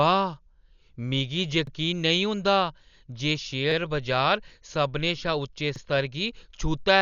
वाह्, मिगी जकीन नेईं होंदा जे शेयर बजार सभनें शा उच्चे स्तर गी छूह्‌ता